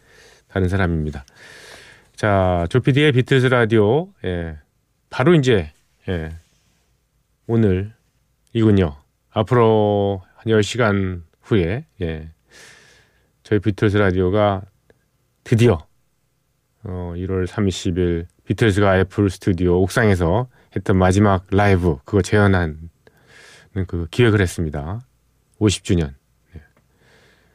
다른 사람입니다. 자, 조피디의 비틀스 라디오 예. 바로 이제 예. 오늘 이군요. 앞으로 한 10시간 후에 예. 저희 비틀스 라디오가 드디어 어, 1월 30일 비틀스가 애플 스튜디오 옥상에서 했던 마지막 라이브 그거 재현한 그 기획을 했습니다. 50주년.